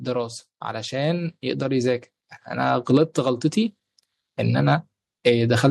الدراسه علشان يقدر يذاكر انا غلطت غلطتي ان انا آه، دخلت